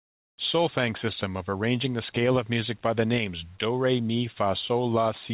Solfaing system of arranging the scale of music by the names do, re, mi, fa, sol, la, si